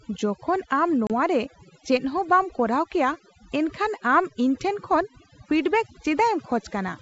ᱡᱚᱠᱷᱚᱱ ᱟᱢ ᱱᱚᱶᱟ ᱨᱮ ᱪᱮᱫ ᱦᱚᱸ ᱵᱟᱢ ᱠᱚᱨᱟᱣ ᱠᱮᱭᱟ ᱮᱱᱠᱷᱟᱱ ᱟᱢ ᱤᱧ ᱴᱷᱮᱱ ᱠᱷᱚᱱ ᱯᱷᱤᱰᱵᱮᱜ ᱪᱮᱫᱟᱜ ᱮᱢ ᱠᱷᱚᱡ ᱠᱟᱱᱟ ᱾ (ᱜᱟᱦᱟᱠ)